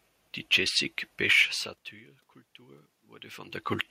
Die Jessik-Beschsatyr-Kultur wurde von der Kultur